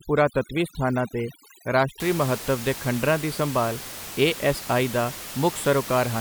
ਪੁਰਾਤਤਵੀ ਸਥਾਨਾਂ ਤੇ ਰਾਸ਼ਟਰੀ ਮਹੱਤਵ ਦੇ ਖੰਡਰਾਂ ਦੀ ਸੰਭਾਲ ਏ.ਐਸ.ਆਈ. ਦਾ ਮੁੱਖ ਸਰੋਕਾਰ ਹਨ।